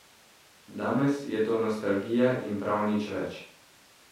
Danes je to nostalgija in prav nič več.